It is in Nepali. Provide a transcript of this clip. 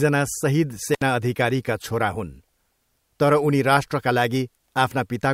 एकजना सहिद सेना अधिकारीका छोरा हुन्, तर उनी राष्ट्रका लागि आफ्ना पिताको